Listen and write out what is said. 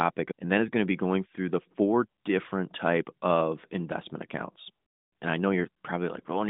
topic. And that is going to be going through the four different type of investment accounts. And I know you're probably like rolling